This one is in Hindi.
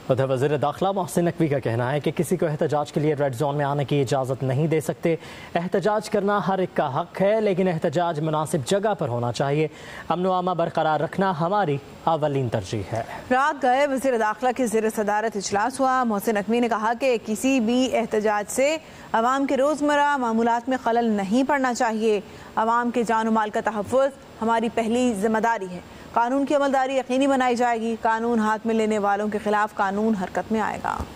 उधर वजीर दाखिला मोहसिन नकवी का कहना है कि किसी को एहतजाज के लिए रेड जोन में आने की इजाज़त नहीं दे सकते एहतजाज करना हर एक का हक है लेकिन एहतजाज मुनासिब जगह पर होना चाहिए अमन वामा बरकरार रखना हमारी अवलिन तरजीह है रात गए वजीर दाखिला के जेर सदारत इजलास हुआ मोहसिन नकवी ने कहा कि किसी भी एहतजाज से आवाम के रोज़मर्रा मामूल में खलल नहीं पड़ना चाहिए आवाम के जान माल का तहफ़ हमारी पहली जिम्मेदारी है कानून की अमलदारी यकीनी बनाई जाएगी कानून हाथ में लेने वालों के खिलाफ कानून हरकत में आएगा